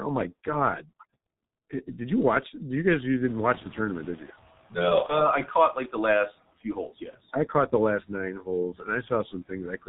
oh my God. Did you watch? Do you guys? You didn't watch the tournament, did you? No. Uh, I caught like the last few holes. Yes. I caught the last nine holes, and I saw some things I couldn't